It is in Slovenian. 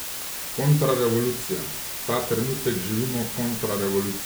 Kontrarevolucija: 'Ta trenutek živimo kontrarevolucijo!